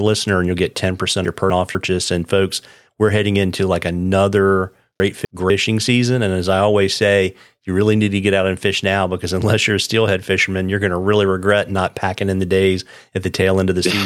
listener, and you'll get 10% off your purchase. And folks, we're heading into like another great fishing season. And as I always say, you really need to get out and fish now because unless you're a steelhead fisherman, you're going to really regret not packing in the days at the tail end of the season.